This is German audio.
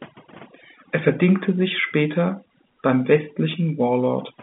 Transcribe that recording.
Er verdingte sich später beim westlichen Warlord